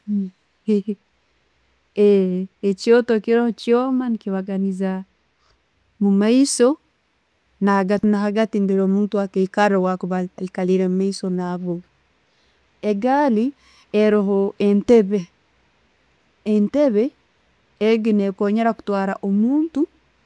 Ekyooto kyo kyooma ne'kibaganiiza mumaiso nagati nagati omuntu akwekaara bwakuba hali mumaiso na'vuuga. Egaali eroho entebe, entebe egyo ne'konyera kutwara omuntu